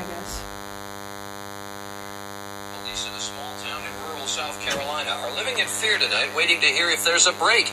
guess. Police in a small town in rural South Carolina are living in fear tonight, waiting to hear if there's a break